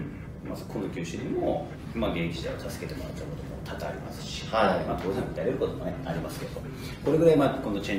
んまあ、球種にも、まあ、現役時代を助けてもらったことも多々ありますし、はいまあ、当然打たれることも、ね、ありますけどこれぐらい、まあ、このチェ